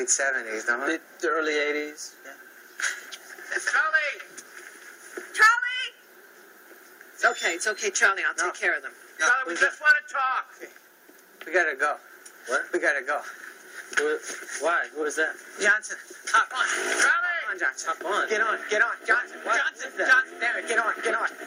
70s, don't it? The, the early 80s, yeah. Charlie! Charlie! It's okay, it's okay, Charlie. I'll no. take care of them. No, Charlie, we, we just want to talk. Okay. We gotta go. What? We gotta go. Why? Who is that? Johnson, hop on. Charlie! Hop on, Johnson. Hop on. Get on, get on. Johnson, what? Johnson, Johnson, damn get on, get on.